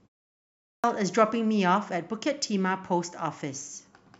is dropping me off at Bukit Timah Post Office